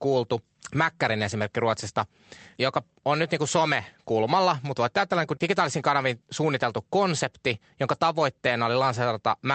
kuultu Mäkkärin esimerkki Ruotsista, joka on nyt niin kuin somekulmalla, mutta voi täyttää niin digitaalisin kanavin suunniteltu konsepti, jonka tavoitteena oli lanseerata